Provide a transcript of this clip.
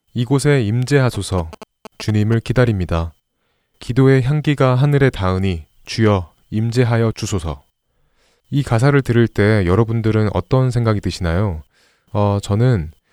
이곳에 임재하소서 주님을 기다립니다. 기도의 향기가 하늘에 닿으니 주여 임재하여 주소서. 이 가사를 들을 때 여러분들은 어떤 생각이 드시나요? 어, 저는